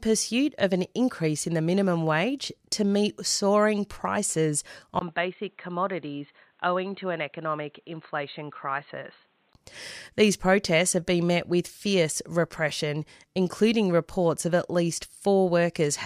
pursuit of an increase in the minimum wage to meet soaring prices on basic commodities owing to an economic inflation crisis. These protests have been met with fierce repression, including reports of at least four workers